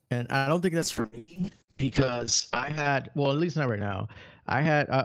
and I don't think that's for me because I had well, at least not right now. I had I,